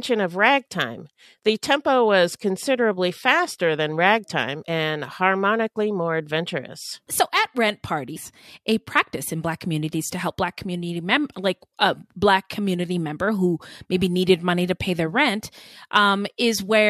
of ragtime. The tempo was considerably faster than ragtime and harmonically more adventurous. So at rent parties, a practice in black communities to help black community mem- like a black community member who maybe needed money to pay their rent um, is where